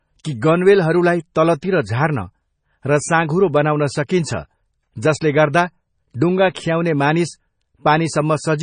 कि गनवेलहरूलाई तलतिर झार्न र साँघुरो बनाउन सकिन्छ जसले गर्दा डुङ्गा खियाउने मानिस पानीसम्म